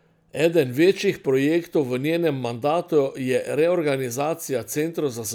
Eden večjih projektov v njenem mandatu je reorganizacija centrov za